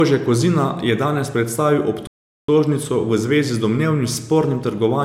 Jože Kozina je danes predstavil obtožnico v zvezi z domnevno spornim trgovanjem